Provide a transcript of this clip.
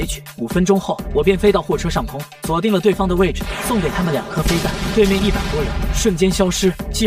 去。五分钟后，我便飞到货车上空，锁定了对方的位置，送给他们两颗飞弹。对面一百多人瞬间消失。既